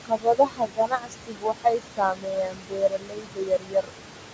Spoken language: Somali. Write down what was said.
Caqabadaha ganacsigu waxay saameeyaan beeralayda yaryar.